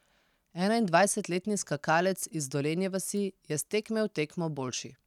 Enaindvajsetletni skakalec iz Dolenje vasi je s tekme v tekmo boljši.